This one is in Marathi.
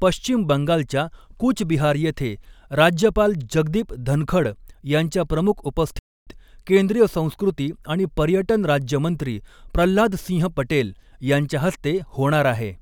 पश्चिम बंगालच्या कूच बिहार येथे राज्यपाल जगदीप धनख़ड यांच्या प्रमुख उपस्थितीत केंद्रीय संस्कृती आणि पर्यटन राज्यमंत्री प्रह्लाद सिंह पटेल यांच्या हस्ते होणार आहे.